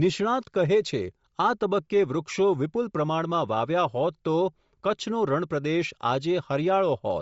નિષ્ણાત કહે છે, આ તબક્કે વૃક્ષો વિપુલ પ્રમાણમાં વાવ્યા હોત તો, કચ્છનો રણપ્રદેશ આજે હરિયાળો હોત.